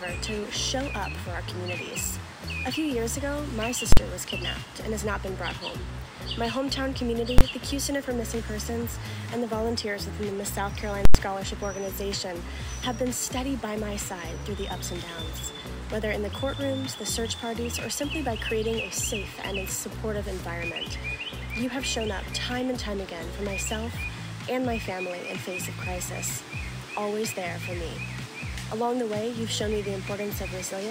to show up for our communities. A few years ago, my sister was kidnapped and has not been brought home. My hometown community, the CUE Center for Missing Persons, and the volunteers within the Miss South Carolina Scholarship Organization have been steady by my side through the ups and downs, whether in the courtrooms, the search parties, or simply by creating a safe and supportive environment. You have shown up time and time again for myself and my family in face of crisis, always there for me. Along the way, you've shown me the importance of